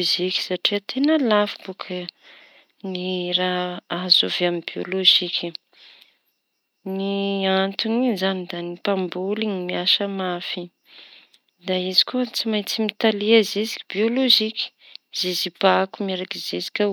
bioloziky satria teña lafo boaka ny raha azo avy amin'ny bioloziky iñy. Ny anton'iñy iizañy da ny mpamboly iñy miasa mafy da izy koa tsy maintsy mitalia zeziky bioloziky zezi-pako miaraky zezik'aomby;